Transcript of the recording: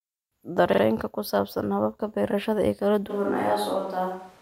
Dareenka ku saabsan hababka beerashada ee kala duwan ayaa socota.